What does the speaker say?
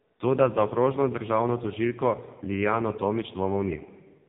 Toda za okrožno državno tožilko Liljano Tomič dvomov ni.